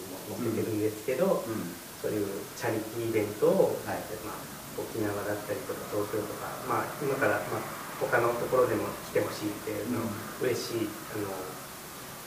載せてるんですけど、そういうチャリティーイベントを、まあ、沖縄だったりとか東京とか、まあ、今から、まあ、他のところでも来てほしいっていうの、う嬉しいあの